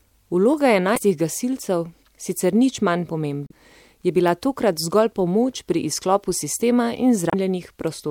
Vloga enajstih gasilcev, sicer nič manj pomembna, je bila tokrat zgolj pomoč pri izklopu sistema in zadimljenih